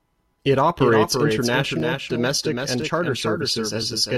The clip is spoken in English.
It operates international, domestic and charter services as a